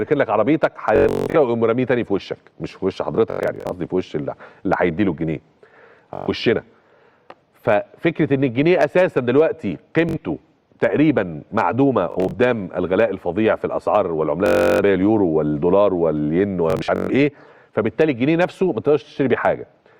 بيركن لك عربيتك هيبص كده ويقوم راميه تاني في وشك مش في وش حضرتك يعني قصدي في وش اللي, اللي هيدي له الجنيه وشنا ففكره ان الجنيه اساسا دلوقتي قيمته تقريبا معدومه قدام الغلاء الفظيع في الاسعار والعملات الاجنبيه اليورو والدولار والين ومش عارف ايه فبالتالي الجنيه نفسه ما تقدرش تشتري بيه حاجه